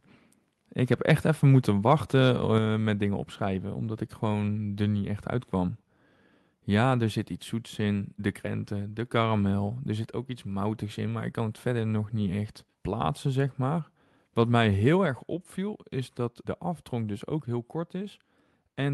Ik heb echt even moeten wachten eh, met dingen opschrijven. Omdat ik gewoon er niet echt uitkwam. Ja, er zit iets zoets in, de krenten, de karamel. Er zit ook iets moutigs in, maar ik kan het verder nog niet echt plaatsen, zeg maar. Wat mij heel erg opviel, is dat de aftronk dus ook heel kort is en